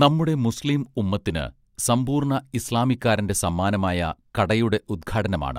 നമ്മുടെ മുസ്ലിം ഉമ്മത്തിന് സമ്പൂർണ ഇസ്ലാമിക്കാരന്റെ സമ്മാനമായ കടയുടെ ഉദ്ഘാടനമാണ്